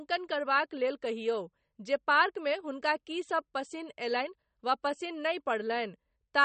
करबाक लेल कहियौ जे पार्कमे हुनका की सब पसिन्न अयलनि वा पसिन्न नहि पड़लनि